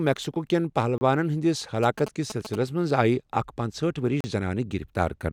Mexico كینٕ پہلوانَن ہٕنٛدِس ہلاكت كِس سِلسِلس منٛز آیہ اكھ پانٛژہٲٹھ ؤرِش زنانہٕ گرفتار